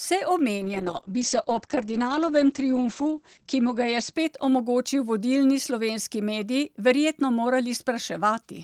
Vse omenjeno bi se ob kardinalovem triumfu, ki mu ga je spet omogočil vodilni slovenski medij, verjetno morali spraševati.